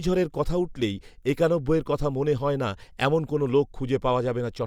কথা উঠলেই একানব্বইয়ের কথা মনে হয় না এমন কোন লোক খুজে পাওয়া যাবে না